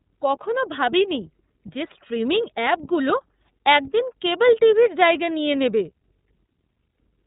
কখনও ভাবিনি যে স্ট্রিমিং অ্যাপগুলো একদিন কেবল টিভির জায়গা নিয়ে নেবে!